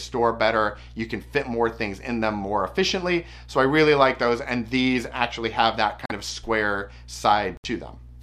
store better, you can fit more things in them more efficiently. So I really like those and these actually have that kind of square side to them.